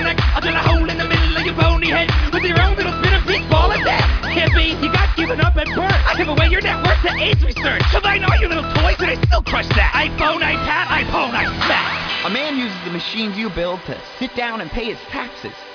I give away your net worth to AIDS research. Combine all your little toys and I still crush that. iPhone, iPad, iPhone, I smack. A man uses the machines you build to sit down and pay his taxes.